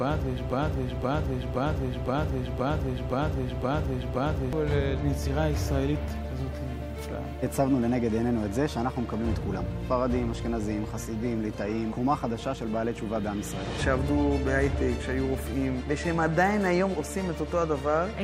פה ליצירה ישראלית כזאת שלהם. הצבנו לנגד עינינו את זה שאנחנו מקבלים את כולם. ספרדים, אשכנזים, חסידים, ליטאים, קומה חדשה של בעלי תשובה בעם ישראל. שעבדו בהייטק, שהיו רופאים, ושהם עדיין היום עושים את אותו הדבר.